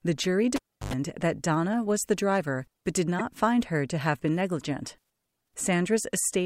The jury determined that Donna was the driver but did not find her to have been negligent Sandra's estate